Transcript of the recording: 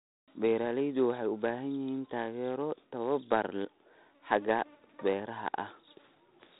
Beeraleydu waxay u baahan yihiin taageero tababar xagga beeraha ah.